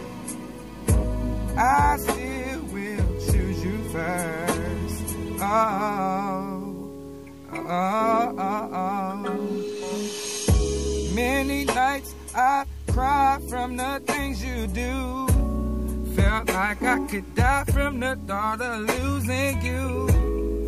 oh, I still will choose you first. Oh, oh, oh, oh, Many nights i cry from the things you do felt like I could die from the thought of losing you.